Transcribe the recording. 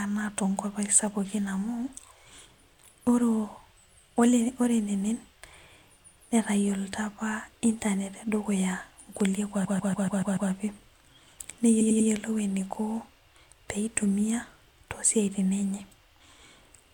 tonkwapi sapukin amu ore eneng metayioloto apa internet tedukuya nkukie kwapi neyiolou enkiko peitimia tosiatin enye